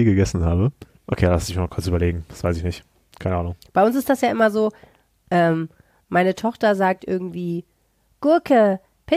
gegessen habe? Okay, lass dich mal kurz überlegen. Das weiß ich nicht. Keine Ahnung. Bei uns ist das ja immer so, ähm, meine Tochter sagt irgendwie Gurke,